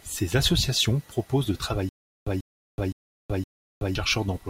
Ces associations proposent de travailler chercheurs d'emploi.